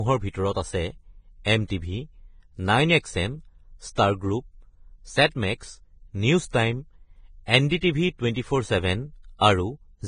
ভিতৰত আছে, এমটিভি, ৯এক্সএম, Star group, Set Max, News Time, NDTV ২৪x৭ আৰু